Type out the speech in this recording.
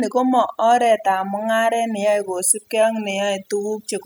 komo oretab mungaret neya kosiibge ak neoyoe tuguk